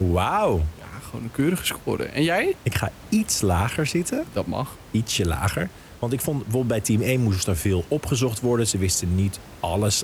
Wauw. Ja, gewoon een keurige score. En jij? Ik ga iets lager zitten. Dat mag. Ietsje lager. Want ik vond bijvoorbeeld bij team 1 moest er veel opgezocht worden. Ze wisten niet alles